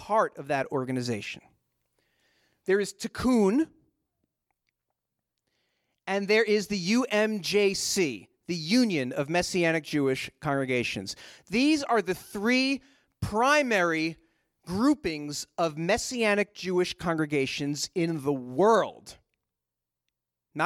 part of that organization. There is Tikkun, and there is the UMJC, the Union of Messianic Jewish Congregations. These are the three primary groupings of Messianic Jewish congregations in the world. Not